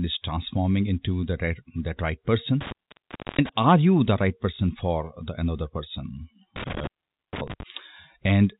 is transforming into that right, that right person are you the right person for the another person and